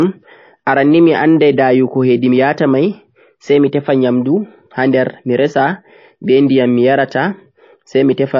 aran nii mi andai dayugo ha pelle miyata mai sai mi tefa nyamdu mi resa be ndiyam mi yarata sai mi